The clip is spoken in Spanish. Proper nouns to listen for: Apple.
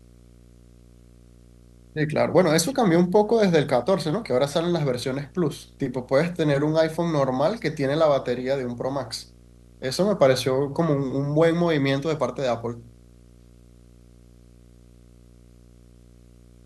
Sí, claro. Bueno, eso cambió un poco desde el 14, ¿no? Que ahora salen las versiones Plus. Tipo, puedes tener un iPhone normal que tiene la batería de un Pro Max. Eso me pareció como un, un buen movimiento de parte de Apple.